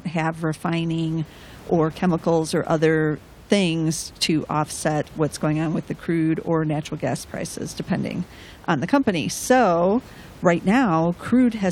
have refining or chemicals or other things to offset what's going on with the crude or natural gas prices, depending on the company. So, right now, crude has